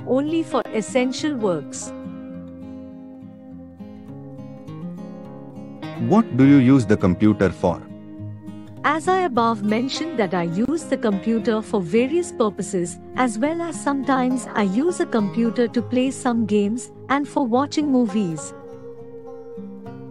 only for essential works. What do you use the computer for? As I above mentioned that I use the computer for various purposes as well as sometimes I use a computer to play some games and for watching movies.